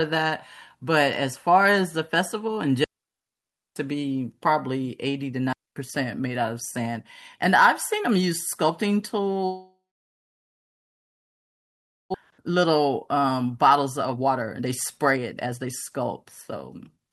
of that. But as far as the festival and to be probably 80 to 90% made out of sand. And I've seen them use sculpting tools little um bottles of water and they spray it as they sculpt. So